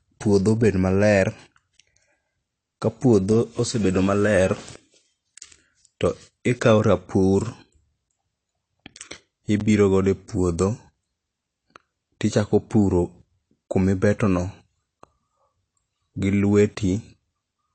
puodho obed maler. Ka puodho osebedo maler, to ikawo rapur ibirogodo e puodho tichako puro kumibetono gi lweti